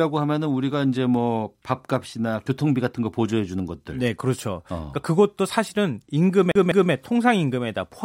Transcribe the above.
하면은 우리가 이제 뭐 밥값이나 교통비 같은 거 보조해 주는 것들. 네, 그렇죠. 어. 그러니까 그것도 사실은 임금에 통상 임금에다